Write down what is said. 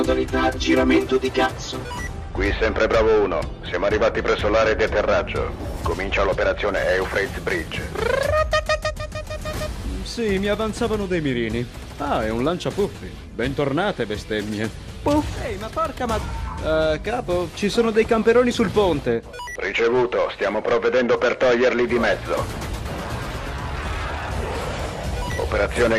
modalità giramento di cazzo. Qui sempre Bravo uno. Siamo arrivati presso l'area di atterraggio. Comincia l'operazione Euphrates Bridge. Sì, mi avanzavano dei mirini. Ah, è un lanciapuffi. Bentornate, bestemmie. Puff, ehi, ma porca ma... Uh, capo, ci sono dei camperoni sul ponte. Ricevuto, stiamo provvedendo per toglierli di mezzo. Operazione